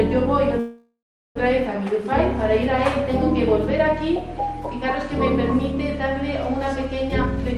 yo voy otra vez a mi file. Para ir a él tengo que volver aquí. Fijaros que me permite darle una pequeña flechita hacia abajo